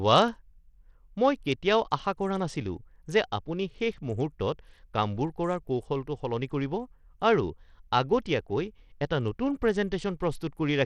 ৱাহ! মই কেতিয়াও আশা কৰা নাছিলো যে আপুনি শেষ মুহূৰ্তত কামবোৰ কৰাৰ কৌশলটো সলনি কৰিব আৰু আগতীয়াকৈ এটা নতুন প্ৰেজেণ্টেশ্যন প্ৰস্তুত কৰি